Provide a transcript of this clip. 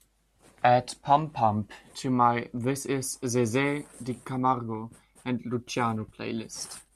add pump-pump to my this is zezé di camargo & luciano playlist